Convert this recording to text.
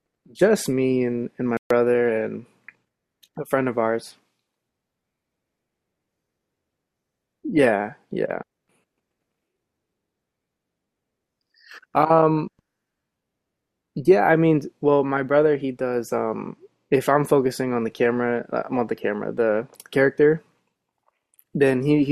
just me and and my brother and a friend of ours. Yeah, yeah. Um, yeah, I mean, well, my brother, he does, um, if I'm focusing on the camera, uh, I'm on the camera, the character, then he